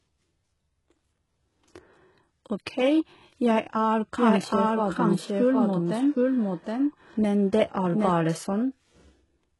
Åkei, jeg er kanskje fordomsfull mot dem, men det er bare sånn.